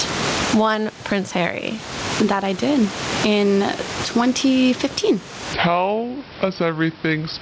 one Prince Harry. That I did in 2015. Tell us everything,